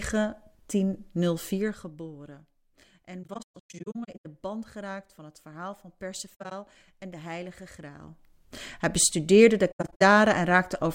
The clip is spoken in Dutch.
1904 geboren en was als jongen in de band geraakt van het verhaal van Perceval en de Heilige Graal. Hij bestudeerde de Kataren en raakte